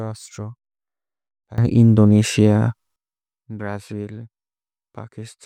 छस्त्रो, Indonesia, Brazil, Pakistan,